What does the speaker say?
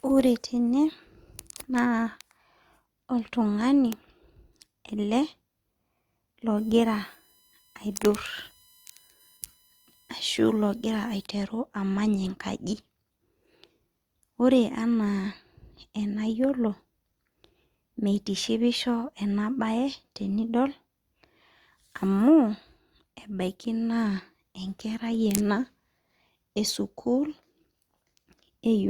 Ore tene na oltungani ele logira aidur ashublogira aiteru amany enkaji ore ena enyiolo mitishipisho enabae tenidol amu ebaki naa enkerai ena esukul e